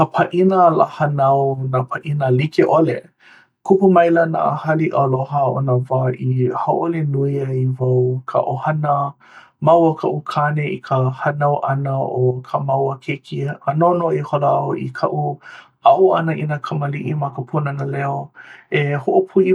pāʻina lā hānau nā pāʻina like ʻole! kupu maila nā haliʻa aloha o nā wā i hauʻoli nui ai wau ka ʻohana, māua o kaʻu kāne i ka hānau ʻana o kā māua keiki a noʻonoʻo ihola au i kaʻu aʻo ʻana i nā kamaliʻi ma ka pūnana leo e hoʻopūʻiwa